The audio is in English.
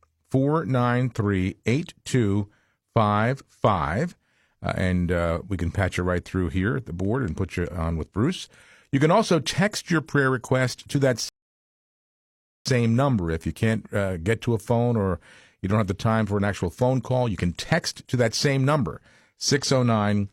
493 8255. Uh, and uh, we can patch you right through here at the board and put you on with Bruce. You can also text your prayer request to that same number if you can't uh, get to a phone or you don't have the time for an actual phone call, you can text to that same number, 609